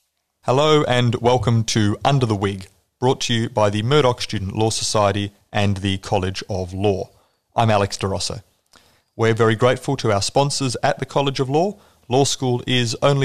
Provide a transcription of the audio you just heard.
Hello and welcome to Under the Wig, brought to you by the Murdoch Student Law Society and the College of Law. I'm Alex Derosa. We're very grateful to our sponsors at the College of Law. Law school is only